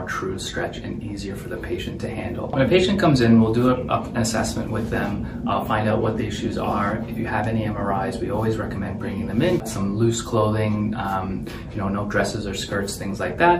true stretch and easier for the patient to handle. When a patient comes in, we'll do a, a, an assessment with them, uh, find out what the issues are. If you have any MRIs, we always recommend bringing them in. Some loose clothing, um, you know, no dresses or skirts, things like that.